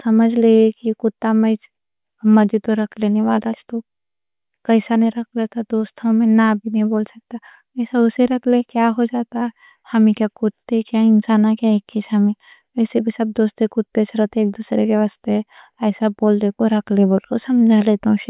ایسا اسے رکھ لیں، کیا ہو جاتا؛ ہم کیا، کتے کیا، انسانہ کیا، ایک ہی سامنے؛ ایسے بھی سب دوستے کتے چھ رہتے، ایک دوسرے کے واسطے۔ ایسا بول لیں، بھائی رکھ لیں، بولو، سمجھ لیں۔